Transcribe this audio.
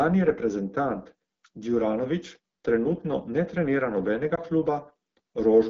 reprezentant Djuranović trenutno ne trenira nobenega kluba,